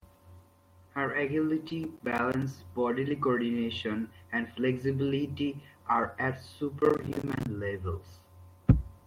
Her agility, balance, bodily coordination and flexibility are at superhuman levels.